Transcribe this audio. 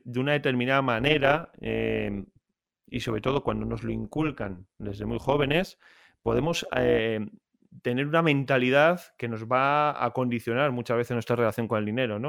una determinada manera em, y sobre todo cuando nos lo inculcan desde muy jóvenes, podemos em, tener una mentalidad que nos va a condicionar muchas veces nuestra relación con el dinero, ¿no?